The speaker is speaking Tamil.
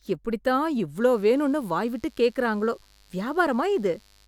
எப்படித் தான் இவ்ளோ வேணும்ன்னு வாய் விட்டு கேக்குறாங்களோ, வியாபாரமா இது!